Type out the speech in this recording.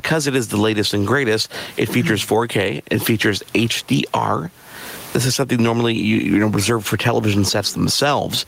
because it is the latest and greatest, it features 4K, it features HDR this is something normally you, you know reserved for television sets themselves,